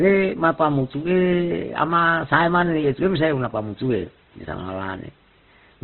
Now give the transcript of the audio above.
mapamutu'e ama sahae mane etuwem una pamutuwe me sama lane.